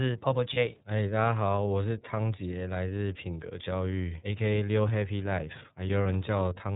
是 Popo J。哎，大家好，我是汤杰，来自品格教育，A. K. Liu Happy Life，有人叫汤